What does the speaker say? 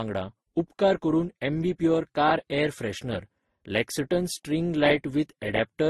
वांगडा, उपकार करून ॲम्बीप्युर कार एअर फ्रेशनर, लॅक्सटन स्ट्रिंग लायट विथ अडॅप्टर